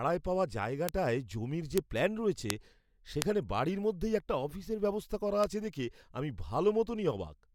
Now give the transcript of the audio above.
ভাড়ায় পাওয়া জায়গাটায় জমির যে প্ল্যান রয়েছে, সেখানে বাড়ির মধ্যেই একটা অফিসের ব্যবস্থা করা আছে দেখে আমি ভালো মতনই অবাক!